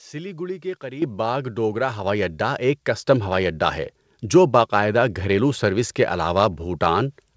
سلیگوڑی کے قریب باگڈوگرا ہوائی اڈہ ایک کسٹم ہوائی اڈہ ہے جو باقاعدہ گھریلو سروس کے علاوہ بھوٹان